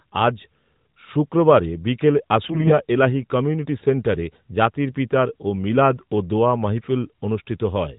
আজ শুক্রবার বিকেলে আশুলিয়ার এলাহী কমিঊনিটি সেন্টারে জাতির পিতার ও মিলাদ ও দোয়া মাহফিল অনুষ্ঠিত হয়